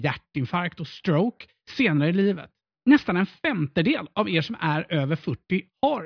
hjärtinfarkt och stroke senare i livet. Nästan en femtedel av er som är över 40 har